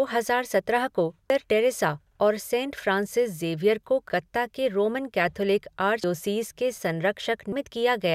हजार सत्रह को, मदर टेरेसा और सेंट फ़्रांसिस ज़ेवियर को कलकत्ता के रोमन कैथोलिक आर्चडीओसीज़ के संरक्षक नामित किया